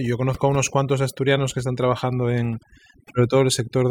yo conozco a unos cuantos asturianos que están trabajando en, sobre todo, el sector de la